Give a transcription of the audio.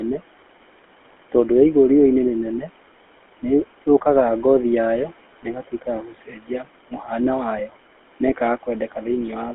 tondũ yaigũo riũwa-inĩ rĩnene, nĩthũkaga ngothi yayo, na ĩgatuĩka ya gũcenjia mũhano wayo, na ĩkaga kwendeka thĩiniĩ wa